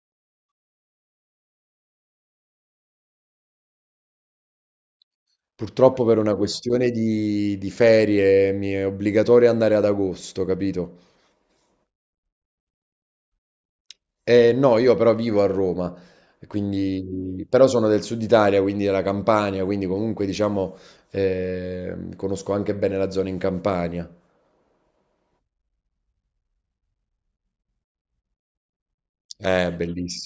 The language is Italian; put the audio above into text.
Purtroppo per una questione di, di ferie mi è obbligatorio andare ad agosto, capito? Eh, no, io però vivo a Roma, quindi, però sono del sud Italia, quindi della Campania, quindi comunque diciamo eh, conosco anche bene la zona in Campania. Eh, bellissimo.